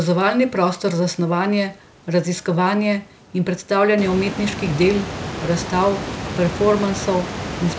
povezovalni prostor za snovanje, raziskovanje in predstavljanje umetniških del, razstav, performansov in